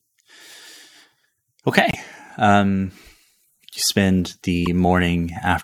Okay. Um, you spend the morning,